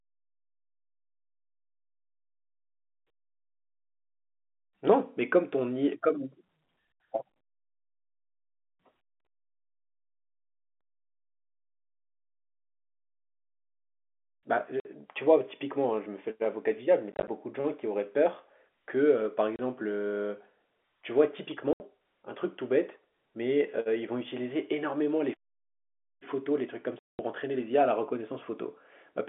non, mais comme ton i- comme bah, je- tu vois, typiquement, hein, je me fais l'avocat du diable, mais t'as beaucoup de gens qui auraient peur que, euh, par exemple, euh, tu vois, typiquement, un truc tout bête, mais euh, ils vont utiliser énormément les photos, les trucs comme pour entraîner les IA à la reconnaissance photo. Bah,